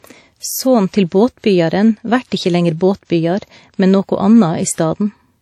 Son til båtbyggjaren vert ikkje lenger båtbyggjar, men noko anna i staden.